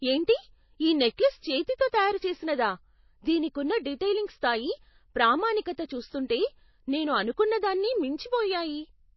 ఏంటి ఈ నెక్లెస్ చేతితో తయారు చేసినదా? దీనికున్న డీటయిలింగ్ స్థాయి, ప్రామాణికత చూస్తుంటే నేను అనుకున్న దాన్ని మించిపోయాయి!